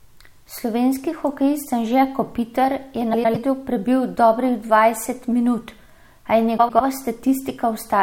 Slovenski hokejist Anže Kopitar je na ledu prebil dobrih dvajset minut, a je njegova statistika ostala